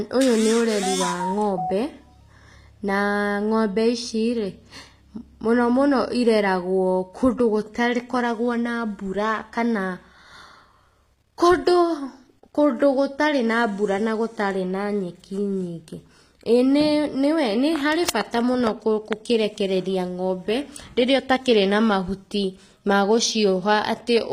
ũyũ nĩ ũrĩmi wa ng'ombe, na ng'ombe ici rĩ, mũno mũno ireragwo kũndũ gũtarĩ gũtakoragwo na mbura, kana kũndũ kũndũ gũtarĩ na mbura na gũtarĩ na nyeki nyingĩ, ĩĩ nĩ nĩwe nĩharĩ bata mũno kũ kũkĩrekereria ng'ombe, rĩrĩa ũtakĩrĩ na mahuti magũcioha atĩ